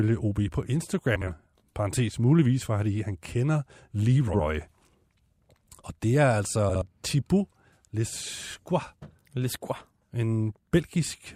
følge OB på Instagram. Parenthes, muligvis fordi han kender Leroy. Og det er altså Thibaut Lesquois. Lesquois en belgisk